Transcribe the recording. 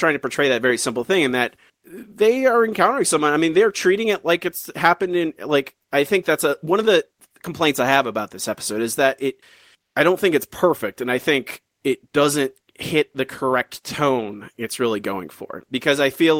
trying to portray that very simple thing and that they are encountering someone. I mean, they're treating it like it's happened in like I think that's a one of the complaints I have about this episode is that it I don't think it's perfect and I think it doesn't hit the correct tone it's really going for because I feel